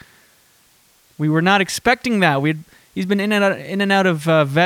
We were not expecting that. We he's been in and out, in and out of uh,